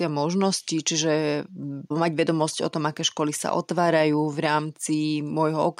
možností, čiže mať vedomosť o tom, aké školy sa otvárajú v rámci môjho